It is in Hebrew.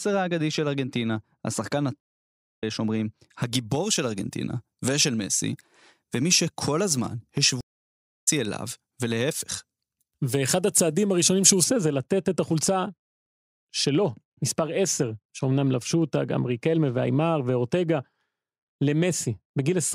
10 האגדי של ארגנטינה, השחקן הטוב יש אומרים, הגיבור של ארגנטינה ושל מסי, ומי שכל הזמן השוו מסי אליו ולהפך. ואחד הצעדים הראשונים שהוא עושה זה לתת את החולצה שלו, מספר 10, שאומנם לבשו אותה גם ריקלמה ואיימר ואורטגה, למסי. בגיל